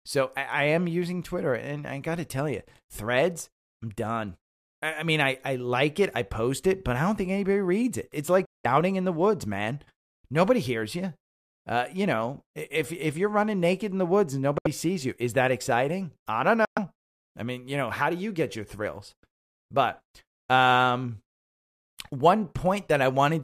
So I, I am using Twitter. And I got to tell you, threads, I'm done. I, I, mean, I, I like it, I post it, but I don't think anybody reads it. It's like shouting in the woods, man. Nobody hears you. Uh, you know, if if you're running naked in the woods and nobody sees you, is that exciting? I don't know. I mean, you know, how do you get your thrills? But um, one point that I wanted